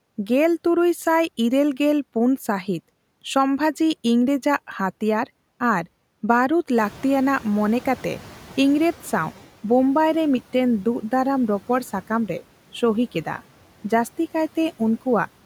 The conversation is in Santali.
ᱜᱮᱞ ᱛᱩᱨᱩᱭ ᱥᱟᱭ ᱤᱨᱟᱹᱞ ᱜᱮᱞ ᱯᱩᱱ ᱥᱟᱦᱤᱛ , ᱥᱚᱢᱵᱷᱟᱡᱤ ᱤᱝᱨᱮᱡᱽ ᱟᱜ ᱦᱟᱹᱛᱤᱭᱟᱹᱨ ᱟᱨ ᱵᱟᱨᱩᱫᱽ ᱞᱟᱠᱛᱤᱭᱟᱱᱟᱜ ᱢᱚᱱᱮ ᱠᱟᱛᱮ ᱤᱝᱨᱮᱡᱽ ᱥᱟᱣ ᱵᱳᱢᱵᱟᱭᱨᱮ ᱢᱤᱫᱴᱟᱝ ᱫᱩᱜᱽᱼᱫᱟᱨᱟᱢ ᱨᱚᱯᱚᱲ ᱥᱟᱠᱟᱢ ᱨᱮ ᱥᱚᱦᱤ ᱠᱮᱫᱟ, ᱡᱟᱹᱥᱛᱤ ᱠᱟᱭᱛᱮ ᱩᱱᱠᱚᱣᱟᱜ